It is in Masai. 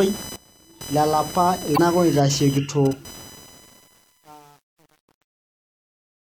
lelo apa iltunganak oitashekito a nkabilaitin enye eton